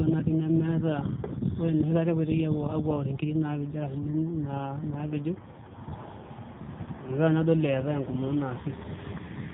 nemeeta ore enoshi kata epoitoi awor inkiri naapejo itu aikata nanu adol eetae enkomono naasi